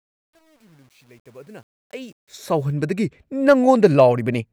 ꯅꯪꯒꯤ ꯃꯤꯅꯨꯡꯁꯤ ꯂꯩꯇꯕ ꯑꯗꯨꯅ ꯑꯩ ꯁꯥꯎꯍꯟꯕꯗꯒꯤ ꯅꯪꯉꯣꯟꯗ ꯂꯥꯎꯔꯤꯕꯅꯤ꯫